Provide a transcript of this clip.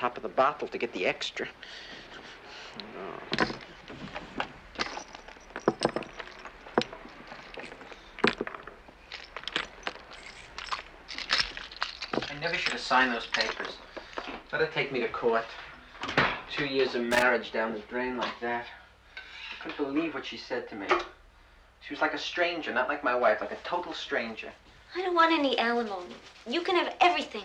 top of the bottle to get the extra. Oh. I never should have signed those papers. Let her take me to court. Two years of marriage down the drain like that. I couldn't believe what she said to me. She was like a stranger, not like my wife, like a total stranger. I don't want any alimony. You can have everything.